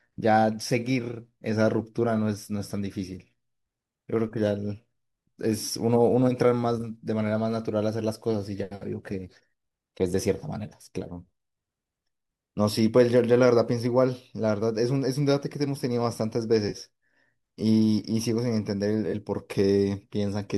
ya seguir esa ruptura no es, no es tan difícil. Yo creo que ya el- es uno, uno entra más de manera más natural a hacer las cosas y ya veo que, que es de cierta manera, claro. No, sí, pues yo, yo la verdad pienso igual. La verdad es un, es un debate que hemos tenido bastantes veces y, y sigo sin entender el, el por qué piensan que